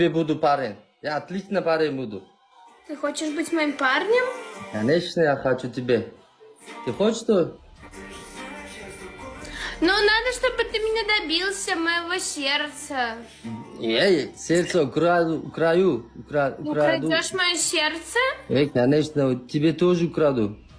буду парень. Я отлично парень буду. Ты хочешь быть моим парнем? Конечно, я хочу тебе. Ты хочешь то? Но ну, надо, чтобы ты меня добился, моего сердца. Эй, сердце украду, украю, укра, украду. Украдешь мое сердце? Эй, конечно, тебе тоже украду.